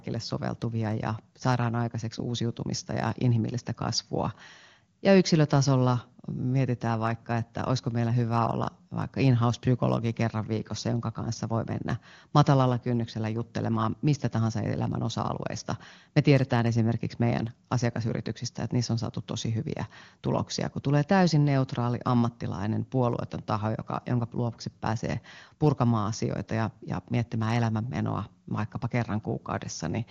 soveltuvia ja saadaan aikaiseksi uusiutumista ja inhimillistä kasvua – ja yksilötasolla mietitään vaikka, että olisiko meillä hyvä olla vaikka in-house-psykologi kerran viikossa, jonka kanssa voi mennä matalalla kynnyksellä juttelemaan mistä tahansa elämän osa-alueista. Me tiedetään esimerkiksi meidän asiakasyrityksistä, että niissä on saatu tosi hyviä tuloksia, kun tulee täysin neutraali ammattilainen puolueeton taho, joka, jonka luokse pääsee purkamaan asioita ja, ja miettimään elämänmenoa vaikkapa kerran kuukaudessa, niin